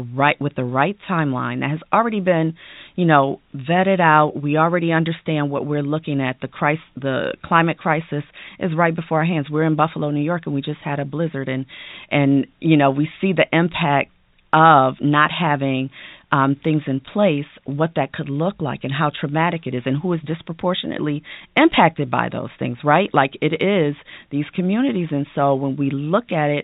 right with the right timeline that has already been, you know, vetted out. We already understand what we're looking at. The crisis, the climate crisis is right before our hands. We're in Buffalo, New York, and we just had a blizzard, and and you know we see the impact of not having um, things in place, what that could look like, and how traumatic it is, and who is disproportionately impacted by those things, right? Like it is these communities. And so when we look at it